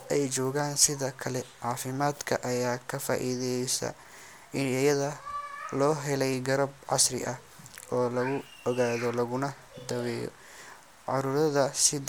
ay joogaan. Sidoo kale, caafimaadka ayaa ka faa’iiday iyadoo la helay qalab casri ah oo lagu ogaado laguna daweeyo cudurrada si